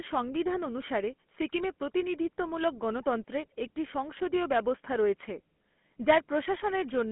সংবিধান অনুসারে, সিকিমে প্রতিনিধিত্বমূলক গণতন্ত্রের একটি সংসদীয় ব্যবস্থা রয়েছে, যার প্রশাসনের জন্য